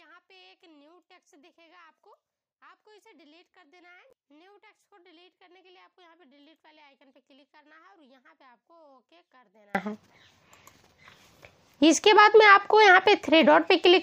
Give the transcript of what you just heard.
यहाँ पे एक न्यू टेक्स्ट दिखेगा आपको आपको इसे डिलीट कर देना है न्यू टेक्स्ट को डिलीट करने के लिए आपको यहाँ पे डिलीट वाले आइकन पे क्लिक करना है और यहाँ पे आपको ओके कर देना है इसके बाद में आपको यहाँ पे थ्री डॉट पे क्लिक